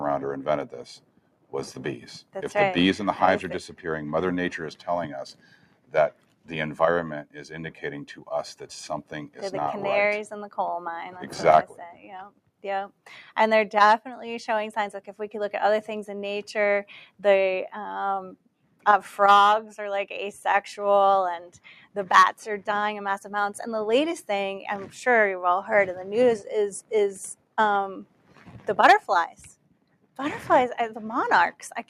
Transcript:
around or invented this was the bees. That's if right. the bees and the hives are disappearing, Mother Nature is telling us that the environment is indicating to us that something is the not right. The canaries in the coal mine. exactly. Yep, Yeah, and they're definitely showing signs. Like if we could look at other things in nature, the um, uh, frogs are like asexual, and the bats are dying in massive amounts. And the latest thing I'm sure you've all heard in the news is is um, the butterflies butterflies, uh, the monarchs, I